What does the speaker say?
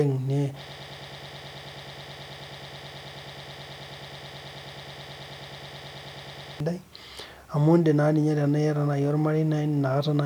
amu indim nai tanaiyata ormarei naindim nai